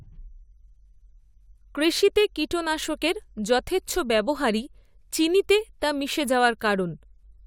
কৃষিতে কীটনাশকের যথেচ্ছ ব্যবহারই, চিনিতে তা মিশে যাওয়ার কারণ